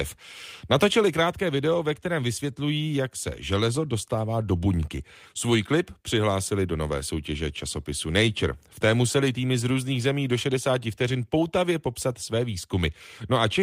Natočili krátké video, ve kterém vysvětlují, jak se železo dostává do buňky. Svůj klip přihlásili do nové soutěže časopisu Nature. V té museli týmy z různých zemí do 60 vteřin poutavě popsat své výzkumy. No a